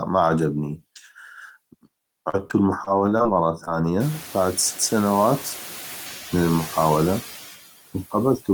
عجبني عدتو المحاوله مره ثانيه بعد ست سنوات من محاوله انقبلتو